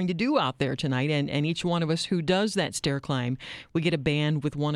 to do out there tonight. And, and each one of us who does that stair climb, we get a band with one